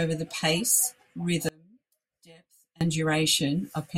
over the pace, rhythm, and duration of